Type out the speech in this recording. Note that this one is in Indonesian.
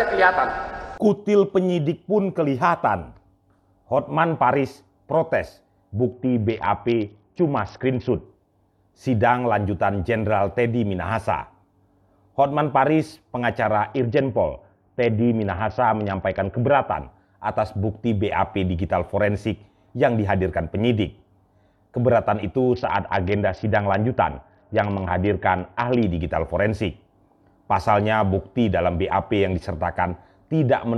kelihatan. Kutil penyidik pun kelihatan. Hotman Paris protes, bukti BAP cuma screenshot. Sidang lanjutan Jenderal Teddy Minahasa. Hotman Paris, pengacara Irjen Pol, Teddy Minahasa menyampaikan keberatan atas bukti BAP digital forensik yang dihadirkan penyidik. Keberatan itu saat agenda sidang lanjutan – yang menghadirkan ahli digital forensik. Pasalnya bukti dalam BAP yang disertakan tidak